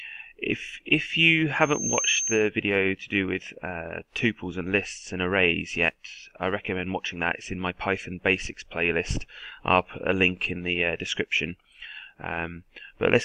if if you haven't watched the video to do with uh, tuples and lists and arrays yet, I recommend watching that. It's in my Python Basics playlist. I'll put a link in the uh, description. Um, but let's